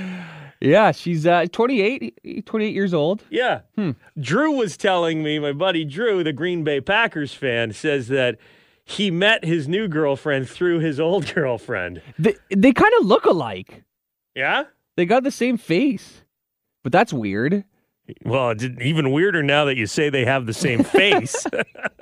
Yeah, she's uh, 28, 28 years old. Yeah. Hmm. Drew was telling me, my buddy Drew, the Green Bay Packers fan, says that he met his new girlfriend through his old girlfriend. They, they kind of look alike. Yeah? They got the same face, but that's weird. Well, it's even weirder now that you say they have the same face.